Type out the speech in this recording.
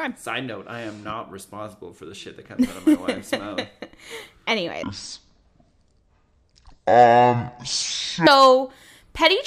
crime. Side note: I am not responsible for the shit that comes out of my wife's mouth. Anyways, um, so petty